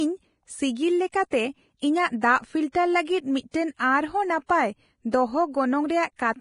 ᱤᱧ ᱥᱤᱜᱤᱞ ᱞᱮᱠᱟᱛᱮ ᱤᱧᱟᱹᱜ ᱫᱟᱜ ᱯᱷᱤᱞᱴᱟᱨ ᱞᱟᱹᱜᱤᱫ ᱢᱤᱫᱴᱟᱝ ᱟᱨ ᱦᱚᱸ ᱱᱟᱯᱟᱭ ᱫᱚᱦᱚ ᱜᱚᱱᱚᱝ ᱨᱮᱭᱟᱜ